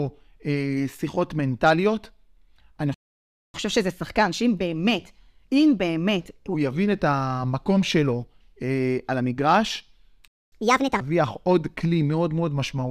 אה, שיחות מנטליות. אני חושב שזה שחקן שאם באמת, אם באמת הוא יבין את המקום שלו אה, על המגרש, יבנה תרוויח עוד כלי מאוד מאוד משמעותי